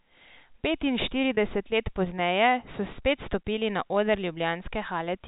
Petinštirideset let pozneje, so spet stopili na oder ljubljanske Hale